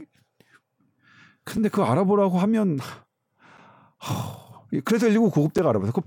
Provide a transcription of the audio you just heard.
근데 그 알아보라고 하면 그래서 1 1고 구급대가 알아봐서 그